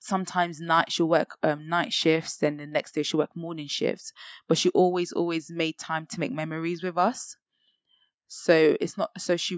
Sometimes night she'll work um, night shifts, and the next day she'll work morning shifts. But she always, always made time to make memories with us. So it's not so she